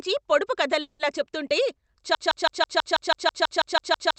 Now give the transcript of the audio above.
పొడుపు కథల్లా చెప్తుంటే